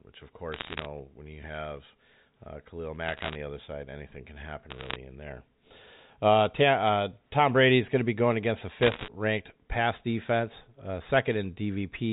which, of course, you know, when you have Khalil Mack on the other side, anything can happen really in there. Uh, ta- uh, Tom Brady is going to be going against the fifth ranked pass defense, uh, second in DVP